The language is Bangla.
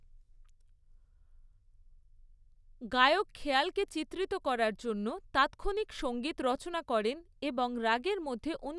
গায়ক খেয়ালকে চিত্রিত করার জন্য তাৎক্ষণিক সঙ্গীত রচনা করেন এবং রাগের মধ্যে